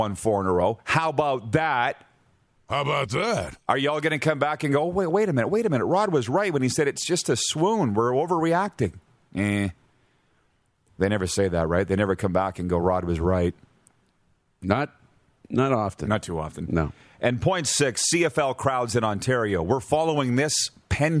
won four in a row, how about that? How about that? Are y'all going to come back and go, oh, wait, wait a minute, wait a minute. Rod was right when he said it's just a swoon. We're overreacting. Eh. They never say that, right? They never come back and go, Rod was right. Not, not often. Not too often. No. And point six, CFL crowds in Ontario. We're following this pendulum